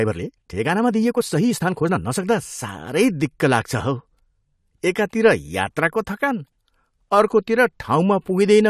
ड्राइभरले ठेगानामा दिइएको सही स्थान खोज्न नसक्दा साह्रै दिक्क लाग्छ हौ। एकातिर यात्राको थकान, अर्कोतिर ठाउँमा पुगिँदैन